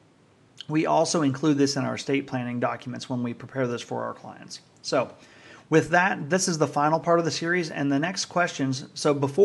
We also include this in our estate planning documents when we prepare this for our clients. So, with that, this is the final part of the series and the next questions. So, before,